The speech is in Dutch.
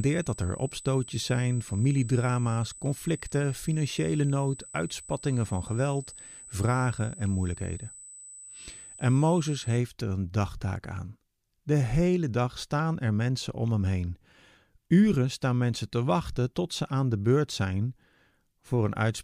dat er opstootjes zijn, familiedrama's, conflicten, financiële nood, uitspattingen van geweld, vragen en moeilijkheden. En Mozes heeft er een dagtaak aan. De hele dag staan er mensen om hem heen. Uren staan mensen te wachten tot ze aan de beurt zijn voor een